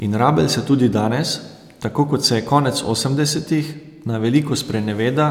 In rabelj se tudi danes, tako kot se je konec osemdesetih, na veliko spreneveda,